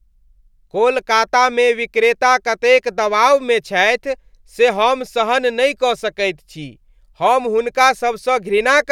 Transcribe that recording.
कोलकातामे विक्रेता कतेक दबाव मे छथि से हम सहन नहि कऽ सकैत छी। हम हुनका सभसँ घृणा